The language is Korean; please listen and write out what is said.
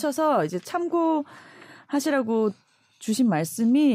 덧붙여서 이제 참고 하시라고 주신 말씀이